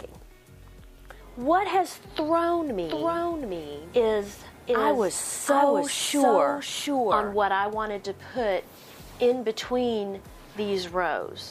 What has thrown me is I was so sure on what I wanted to put in between these rows